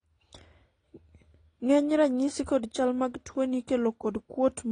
ng'eny ranyisi kod chal mag tuoni ikelo kod kuot